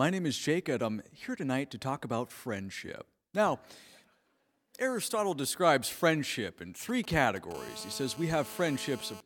my name is Jake, and I'm here tonight to talk about friendship. Now, Aristotle describes friendship in three categories. He says we have friendships of